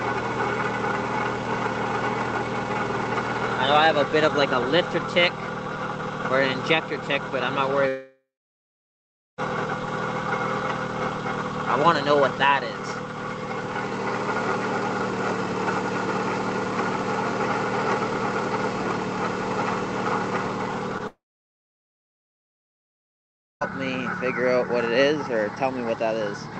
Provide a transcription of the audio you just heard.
I have a bit of like a lifter tick or an injector tick, but I'm not worried I want to know what that is. me figure out what it is or tell me what that is